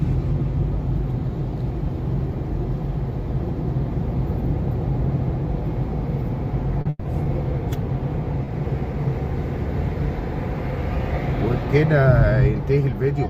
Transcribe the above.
كده ينتهي الفيديو